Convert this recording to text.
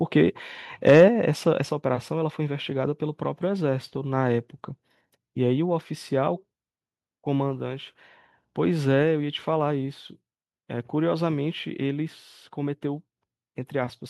Porque é, essa, essa operação ela foi investigada pelo próprio Exército na época. E aí, o oficial comandante. Pois é, eu ia te falar isso. É, curiosamente, ele s- cometeu, entre aspas,